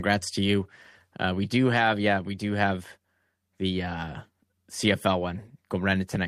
congrats to you. Uh, we do have yeah, we do have the uh, CFL one go run it tonight.